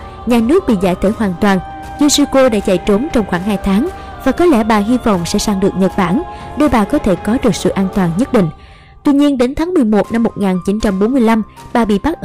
nhà nước bị giải thể hoàn toàn. Yoshiko đã chạy trốn trong khoảng 2 tháng và có lẽ bà hy vọng sẽ sang được Nhật Bản, nơi bà có thể có được sự an toàn nhất định. Tuy nhiên, đến tháng 11 năm 1945, bà bị bắt ở